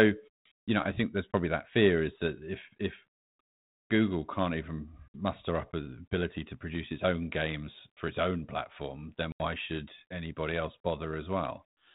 so, you know, I think there's probably that fear is that if if Google can't even muster up ability to produce its own games for its own platform, then why should anybody else bother as well?